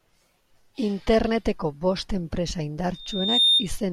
Interneteko bost enpresa indartsuenak